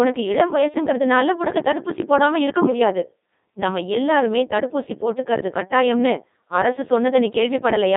உனக்கு இளம் வயசுங்கிறதுனால உனக்கு தடுப்பூசி போடாம இருக்க முடியாது. நாம் எல்லாருமே தடுப்பூசி போட்டுக்குறது கட்டாயம்னு அரசு சொன்னதை நீ கேள்விப்படலையா?